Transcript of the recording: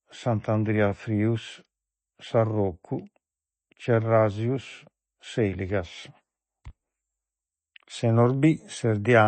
Sant'Andria ‘e Frius Sarrocu Ceraxius Seligas Senobrì Serdiana